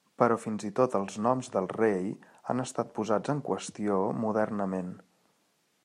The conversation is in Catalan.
Però fins i tot els noms del rei han estat posats en qüestió modernament.